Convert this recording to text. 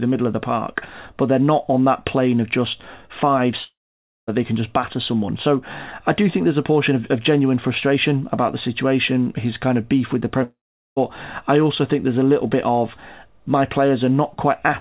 the middle of the park, but they're not on that plane of just 5 that they can just batter someone. So I do think there's a portion of, of genuine frustration about the situation, his kind of beef with the Premier but I also think there's a little bit of my players are not quite at